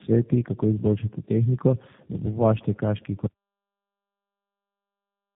nasveti, kako izboljšati tehniko, da bo vaš tekaški